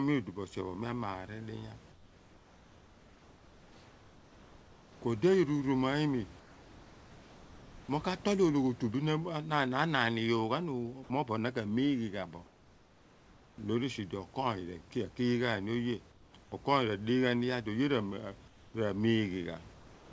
mio dibo seeny pho mia maari diyar kua ode a yoor uroma imi mo kah tool olooghotu bem anani googh ghan ooh mobo na ka miighi gha bo loor esi di okoony rakigh gha ni oye okoony radigh aan iyaar di oye ra mighi ghan